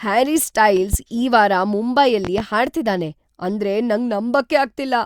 Harry Styles ಈ ವಾರ ಮುಂಬೈಯಲ್ಲಿ ಹಾಡ್ತಿದಾನೆ ಅಂದ್ರೆ ನಂಗ್‌ ನಂಬಕ್ಕೇ ಆಗ್ತಿಲ್ಲ.